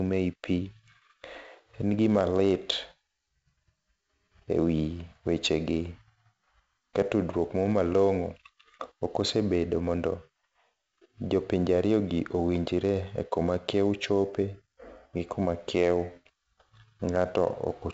ei pii. En gima lit ewi weche gi ka tudruok moro malong'o ok osebedo mondo jopinje ariyo gi owinjre e kuma kiewo chope gi kuma kiewo ng'ato